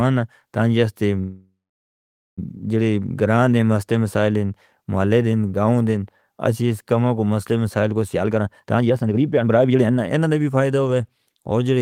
تانجیسے گرانے مسئلے مسائلیں مولدیں گاؤں دن اس کاموں کو مسئلے مسائل کو سیال کرنا تانجیسے غریب اور برائے بڑے ہیں انہاں دے بھی فائدہ ہوئے اور جو